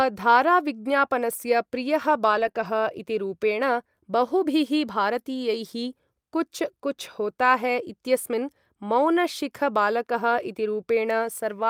धाराविज्ञापनस्य प्रियः बालकः इति रूपेण बहुभिः भारतीयैः कुच कुछ होता है इत्यस्मिन् मौनशिखबालकः इति रूपेण